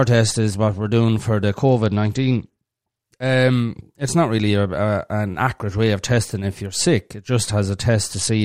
test is what we're doing for the COVID nineteen. Um, it's not really a, a, an accurate way of testing if you're sick. It just has a test to see